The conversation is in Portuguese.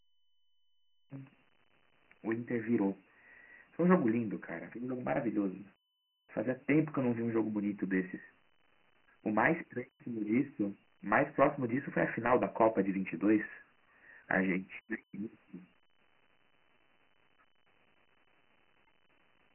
o Inter virou. Foi um jogo lindo, cara, foi um jogo maravilhoso. Fazia tempo que eu não vi um jogo bonito desses. O mais próximo disso, mais próximo disso foi a final da Copa de vinte e dois, Argentina.